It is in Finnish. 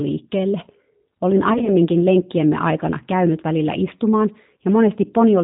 liikkeelle. Olin aiemminkin lenkkiemme aikana käynyt välillä istumaan, ja monesti poni oli